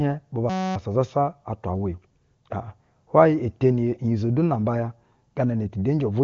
nhieƞ bubassa zasa atwa awɛ o a’a- hwayɛ e teni unyizo du namba ya gana na tu udenji vwɛ